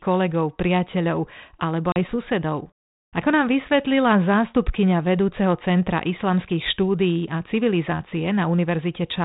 kolegov, priateľov alebo aj susedov? Ako nám vysvetlila zástupkyňa vedúceho centra islamských štúdií a civilizácie na Univerzite